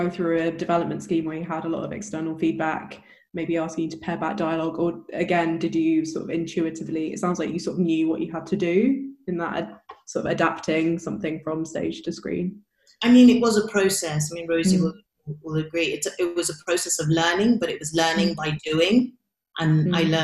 through a development scheme where you had a lot of external feedback, maybe asking you to pare back dialogue, or again, did you sort of intuitively? It sounds like you sort of knew what you had to do in that ad- sort of adapting something from stage to screen. I mean, it was a process. I mean, Rosie mm will agree. It's, it was a process of learning, but it was learning mm. by doing, and mm-hmm. I mm. learned